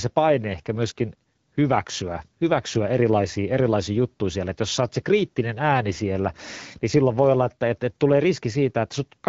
se paine ehkä myöskin hyväksyä, hyväksyä erilaisia, erilaisia juttuja siellä. Että jos sä oot se kriittinen ääni siellä, niin silloin voi olla, että, että, että tulee riski siitä, että sut